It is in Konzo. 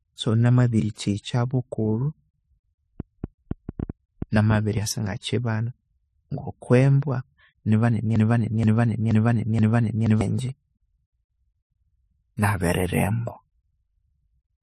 so namabirikihikya bukulhu namabiryasa ingakibana ngoko embwa ni banene yangye nabirilhemwa